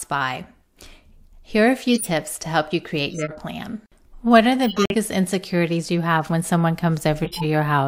by. Here are a few tips to help you create your plan. What are the biggest insecurities you have when someone comes over to your